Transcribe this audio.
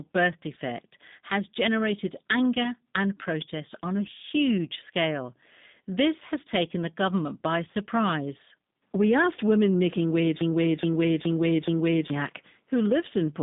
birth defect, has generated anger and protest on a huge scale. This has taken the government by surprise. We asked Women Making Waves Wozniak, who lives in